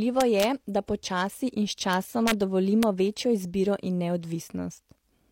je, da počasi in sčasoma dovolimo večjo izbiro in neodvisnost.